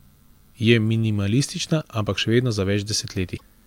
Je minimalistična, ampak še vedno za več desetletij.